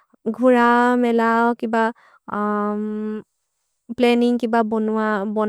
घुर, मेलओ केब प्लन्निन्ग् केब